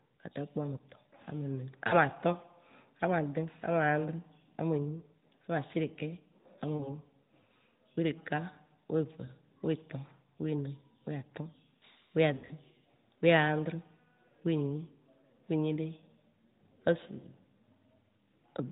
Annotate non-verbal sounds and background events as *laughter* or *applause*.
katakpo ame etɔ, ame ene, ame atɔ̃, ame ade, ame ãdrẽ, ame enyi, ama siɖeke ame Wuiɖeka, wuieve, wuietɔ̃, wuiene, wuiatɔ̃, wuiade, wuiãdrẽ, wuienyi, wuienyiɖe, esu *hesitation*